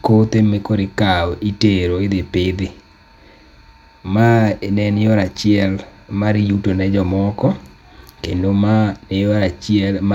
kothe ma koro ikawo itero idhi pidhi. Mae ne en yo achiel mar yuto ne jomoko ,kendo ma en yo achiel yuto ne jomoko, kendo ma en yo achiel